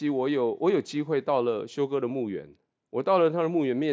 我有我有机会到了修哥的墓园，我到了他的墓园面